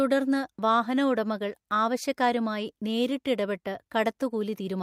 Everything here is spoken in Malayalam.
തുടര്ന്ന് വാഹനഉടമകള്‍ ആവശ്യക്കാരുമായി നേരിട്ട് ഇടപെട്ട് കടത്തുകൂലി തീരുമാനിക്കും.